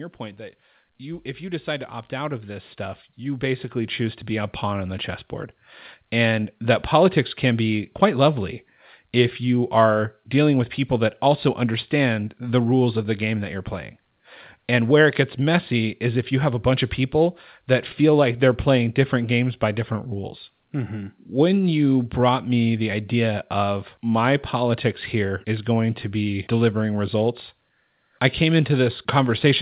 your point that you if you decide to opt out of this stuff you basically choose to be a pawn on the chessboard and that politics can be quite lovely if you are dealing with people that also understand the rules of the game that you're playing and where it gets messy is if you have a bunch of people that feel like they're playing different games by different rules Mm-hmm. When you brought me the idea of my politics here is going to be delivering results, I came into this conversation